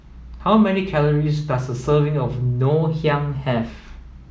how many calories does a serving of Ngoh Hiang Have